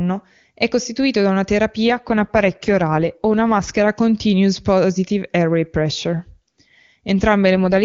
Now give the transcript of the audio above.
è costituito da una terapia con apparecchio orale o una maschera Continuous Positive Airway Pressure. Entrambe le